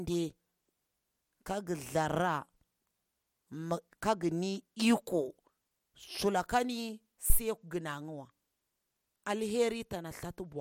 ka ga tharra, ka ga ni iko sinakani sai gana nghwa alheri tana tha ta bwa